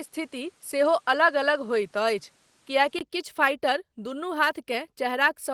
स्थिति सेहो अलग अलग होइत अछि किएकी किछु फाइटर दुनू हाथकेँ चेहराक